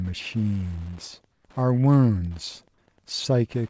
machines our wounds, psychic